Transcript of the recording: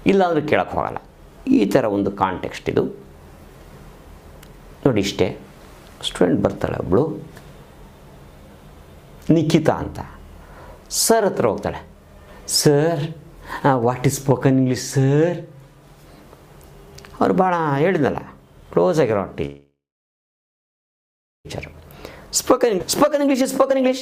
ಇಲ್ಲಾಂದರೆ ಕೇಳೋಕ್ಕೆ ಹೋಗಲ್ಲ ಈ ಥರ ಒಂದು ಕಾಂಟೆಕ್ಸ್ಟ್ ಇದು ನೋಡಿ ಇಷ್ಟೇ ಸ್ಟೂಡೆಂಟ್ ಬರ್ತಾಳೆ ಒಬ್ಬಳು ನಿಖಿತಾ ಅಂತ ಸರ್ ಹತ್ರ ಹೋಗ್ತಾಳೆ sir what is spoken English sir ಅವ್ರು ಭಾಳ ಹೇಳಿದ್ನಲ್ಲ ಕ್ಲೋಸ್ ಆಗಿರೋ teacher spoken Spoken English is spoken English.